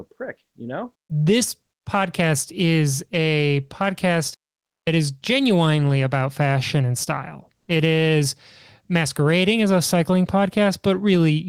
prick, you know. This podcast is a podcast that is genuinely about fashion and style. It is masquerading as a cycling podcast, but really, you